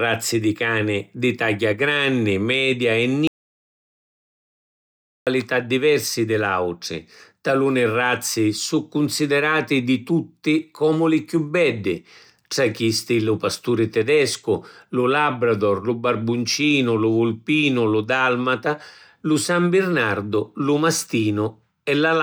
razzi di cani, di tagghia granni, media e nica qualità diversi di l’autri. Taluni razzi su cunsiddirati di tutti comu li chiù beddi. Tra chisti lu pasturi tedescu, lu labrador, lu barbuncinu, lu vulpinu, lu dalmata, lu san birnardu, lu mastinu e